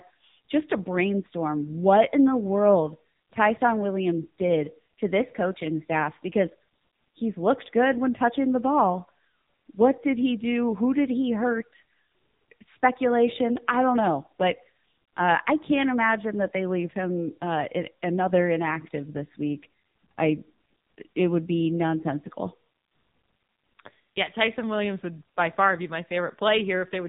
just to brainstorm what in the world Ty'Son Williams did to this coaching staff because He's looked good when touching the ball. What did he do? Who did he hurt? Speculation. I don't know, but uh, I can't imagine that they leave him uh, in, another inactive this week. I it would be nonsensical yeah, Ty'Son Williams would by far be my favorite play here if they would